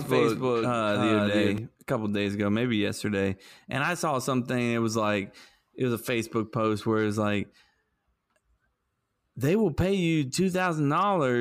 Facebook uh, the other day, a couple days ago, maybe yesterday, and I saw something. It was like it was a Facebook post where it was like they will pay you two thousand uh, dollars.